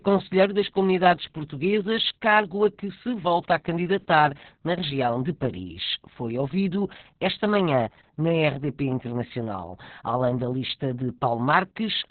conselheiro das comunidades portuguesas, cargo a que se volta a candidatar na região de Paris. Foi ouvido esta manhã na RDP Internacional. Além da lista de Paulo Marques,